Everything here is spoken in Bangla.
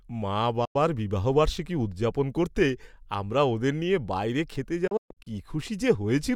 মা বাবার বিবাহবার্ষিকী উদযাপন করতে আমরা ওদের নিয়ে বাইরে খেতে যাওয়ায় কি খুশি যে হয়েছিল